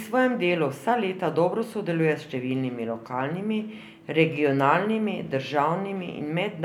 svojem delu vsa leta dobro sodeluje s številnimi lokalnimi, regionalnimi, državnimi in